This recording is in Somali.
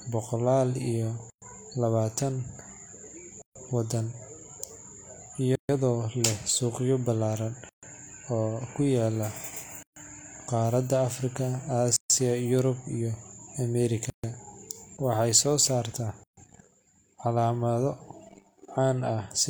boqol iyo labaatan wadan, iyadoo leh suuqyo ballaaran oo ku kala yaalla qaaradaha Afrika, Aasiya, Yurub, iyo Ameerika. Waxay soo saartaa calaamado caan ah